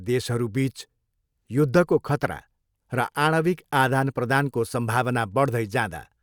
देशहरूबिच युद्धको खतरा र आणविक आदानप्रदानको सम्भावना बढ्दै जाँदा,